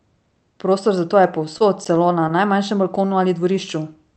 Prostor za to je povsod, celo na najmanjšem balkonu ali dvorišču!